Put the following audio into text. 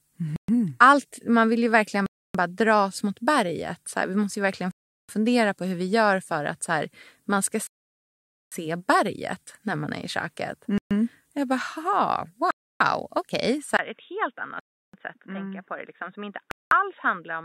Mm. Allt, man vill ju verkligen bara dras mot berget. Så här, vi måste ju verkligen fundera på hur vi gör för att så här, man ska se berget när man är i köket. Mm. Jag bara, ha! wow, okej. Okay. ett helt annat sätt att mm. tänka på det. Liksom, som inte alls handlar om